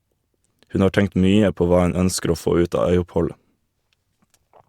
Hun har tenkt mye på hva hun ønsker å få ut av øyoppholdet.